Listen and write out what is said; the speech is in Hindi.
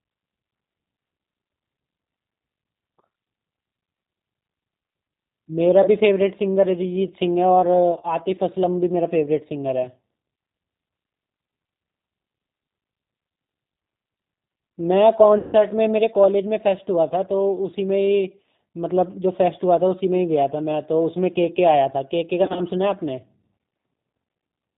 मेरा भी फेवरेट सिंगर अरिजीत सिंह है और अ, आतिफ असलम भी मेरा फेवरेट सिंगर है मैं कॉन्सर्ट में मेरे कॉलेज में फेस्ट हुआ था तो उसी में ही मतलब जो फेस्ट हुआ था उसी में ही गया था मैं तो उसमें के के आया था के के का नाम सुना है आपने